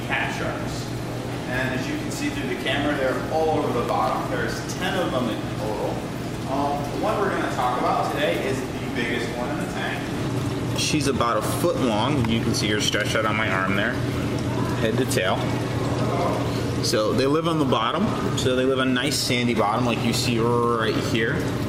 cat sharks. And as you can see through the camera, they're all over the bottom. There's 10 of them in total. Um, the one we're going to talk about today is the biggest one in the tank. She's about a foot long. You can see her stretched out on my arm there, head to tail. So they live on the bottom. So they live on nice sandy bottom like you see right here.